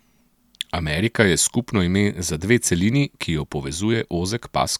Amerika je skupno ime za dve celini, ki ju povezuje ozek pas